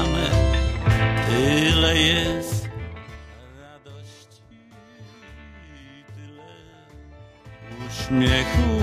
Tyle jest radości, tyle uśmiechu